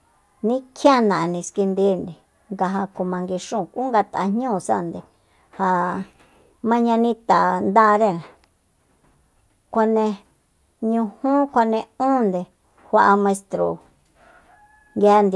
nikjién na'e niskindinde nga ja kjuma nguixúun ku nga tajñúusande ja mañanita ndare kjuane ñujú kjuane únde kjua'a maistro nguije